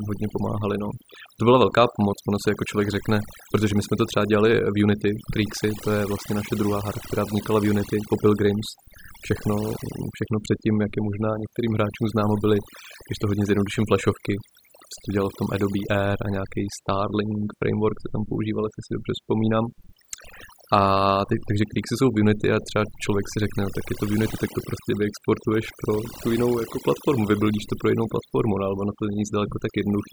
hodně pomáhali. No. A to byla velká pomoc, ono si jako člověk řekne, protože my jsme to třeba dělali v Unity, Creeksy, to je vlastně naše druhá hra, která vznikala v Unity po Pilgrims všechno, všechno předtím, jak je možná některým hráčům známo byly, když to hodně zjednoduším flashovky, potom se to dělalo v tom Adobe Air a nějaký Starlink framework se tam používal, jestli si dobře vzpomínám. A te, takže klíksy jsou v Unity a třeba člověk si řekne, no, tak je to v Unity, tak to prostě vyexportuješ pro tu jinou jako platformu, vybildíš to pro jinou platformu, no, ale ono to není zdaleko tak jednoduchý.